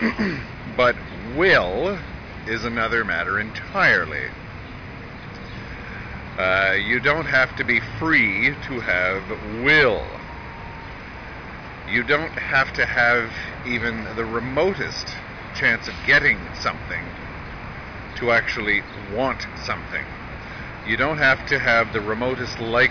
but will is another matter entirely. Uh, you don't have to be free to have will you don't have to have even the remotest chance of getting something to actually want something. You don't have to have the remotest